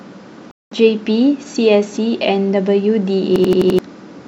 J P C S C and W D